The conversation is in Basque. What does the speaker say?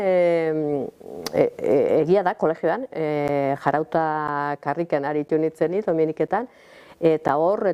e, e, egia da, kolegioan, eh, jarauta karriken aritu nintzen, Dominiketan, eta hor